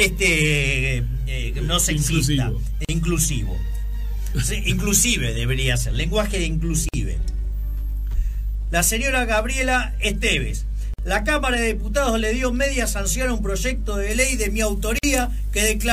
este eh, no sexista, inclusivo. inclusive debería ser, lenguaje inclusive. La señora Gabriela Esteves, la Cámara de Diputados le dio media sanción a un proyecto de ley de mi autoría que declara